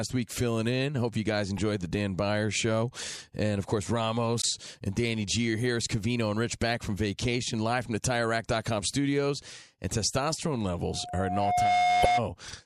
last week filling in. Hope you guys enjoyed the Dan Beyer's show. And of course, Ramos and Danny G are here. It's Covino and Rich back from vacation, live from the TireRack.com studios. And testosterone levels are at an all time low.